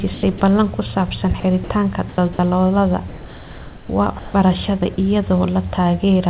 muujisay ballan ku saabsan xiritaanka daldaloolada waxbarashada iyadoo la taageerayo